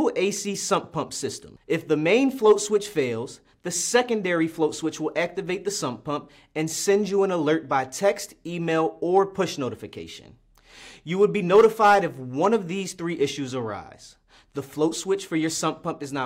AC sump pump system. If the main float switch fails, the secondary float switch will activate the sump pump and send you an alert by text, email, or push notification. You would be notified if one of these three issues arise. The float switch for your sump pump is not